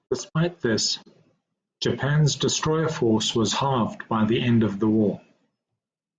Despite this, Japan's destroyer force was halved by the end of the war.